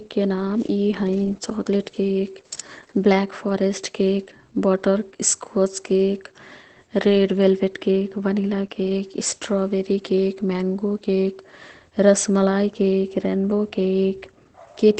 केकके नाम यी हैं। Chocolate cake, black forest cake, butterscotch cake, red velvet cake, vanilla cake, strawberry cake, mango cake, rasmalai cake, rainbow cake,